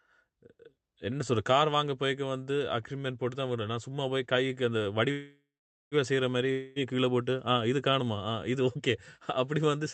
என்ன சொல்கிற கார் வாங்க போய்க்கு வந்து அக்ரிமெண்ட் போட்டு தான் வருவேன் நான் சும்மா போய் கைக்கு அந்த வடிவை செய்கிற மாதிரி துணியை கீழே போட்டு ஆ இது காணுமா ஆ இது ஓகே அப்படி வந்து